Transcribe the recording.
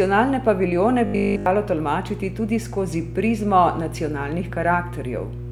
Nacionalne paviljone bi se dalo tolmačiti tudi skozi prizmo nacionalnih karakterjev.